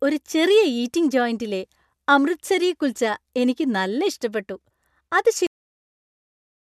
ഒരു ചെറിയ ഈറ്റിംഗ് ജോയിന്‍റിലെ അമൃത്സരി കുൽച്ച എനിക്ക് നല്ല ഇഷ്ടപ്പെട്ടു. അത്